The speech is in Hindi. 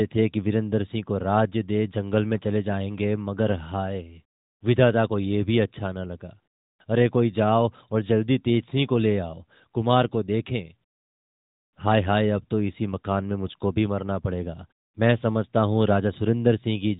थे कि वीरेंद्र सिंह को राज्य दे जंगल में चले जाएंगे मगर हाय विधाता को यह भी अच्छा न लगा अरे कोई जाओ और जल्दी तेज सिंह को ले आओ कुमार को देखें हाय हाय अब तो इसी मकान में मुझको भी मरना पड़ेगा मैं समझता हूं राजा सुरेंद्र सिंह की